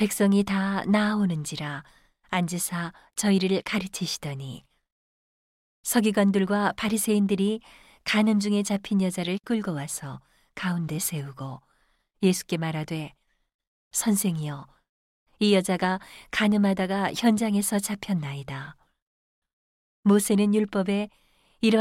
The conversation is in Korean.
백성이 다나오는지라 앉으사 저희를 가르치시더니 서기관들과 바리새인들이 가는 중에 잡힌 여자를 끌고 와서 가운데 세우고 예수께 말하되 선생이여 이 여자가 가늠하다가 현장에서 잡혔나이다 모세는 율법에 이러한